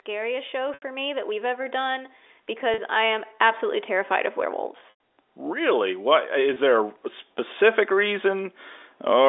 scariest show for me that we've ever done because I am absolutely terrified of werewolves. Really? What is there a specific reason, or